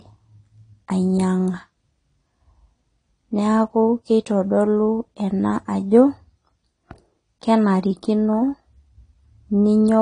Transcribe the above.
ainyang'a. Neeku kitodolu ena ajo, kenarikino ninyok